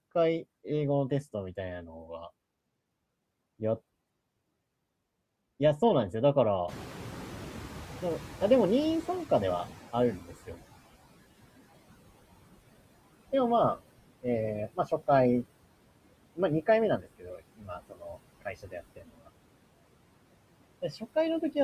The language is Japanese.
回英語のテストみたいなのが、や、いや、そうなんですよ。だから、だあ、でも任意参加ではあるんですよ。でもまあ、えーまあ初回、まあ2回目なんですけど、今、その会社でやってるのは。で初回の時